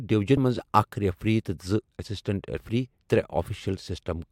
division منٛز اکھ referee تہٕ زٕ اسسٹنٹ ریفری ترٛےٚ آفیشل سسٹم